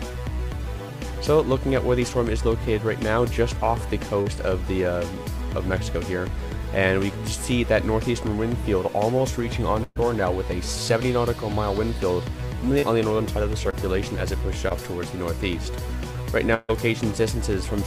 So looking at where the storm is located right now, just off the coast of the uh, of Mexico here, and we see that northeastern wind field almost reaching onshore now with a 70 nautical mile wind field on the northern side of the circulation as it pushes off towards the northeast. Right now, location distances from